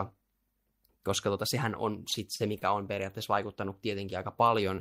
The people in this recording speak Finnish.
koska tota, sehän on sit se, mikä on periaatteessa vaikuttanut tietenkin aika paljon